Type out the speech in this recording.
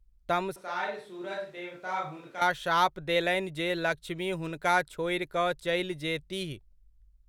तमसायल सूरज देवता हुनका शाप देलनि जे लक्ष्मी हुनका छोड़ि कऽ चलि जेतीह।